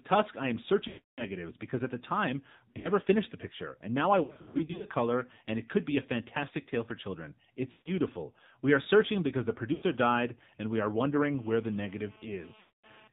Tusk, I am searching negatives because at the time, we never finished the picture, and now I want to redo the color, and it could be a fantastic tale for children. It's beautiful. We are searching because the producer died, and we are wondering where the negative is.